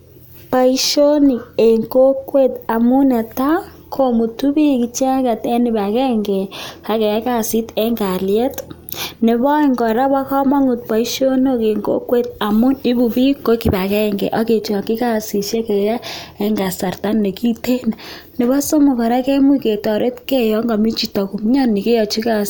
boishonon en kokwet amun netai komutu bik ichget en kibagenge en kaliet Nebo aeng kobo komonut boishonok en kokwet amun IBU bik ko kibagenge agechoki kasiyek en kasarta ne kitten Nebo somok kemuch ketoret komyech ketoret chito ne mioni